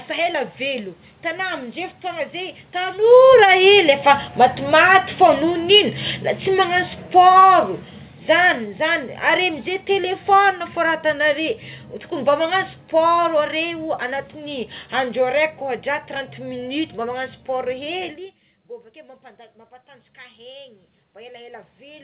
lasa ela velona hitana amizay fotona zay tanora hely efa matimaty fogna nohi n'ino tsy nagnagno sport zany zany are mijery telefonina fogna fa raha atagnaré tokony magnagno sport are anaty ny andro raika ko dra trenty minuite mba mana sport hely avekeo mamp- mampantanjaka hely mba elaela velogno.